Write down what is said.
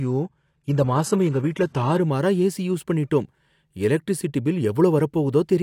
இந்த மாசம் எங்க வீட்ல தாறுமாறா ஏசி யூஸ் பண்ணிட்டோம், எலக்ட்ரிசிட்டி பில் எவ்ளோ வரப் போகுதோ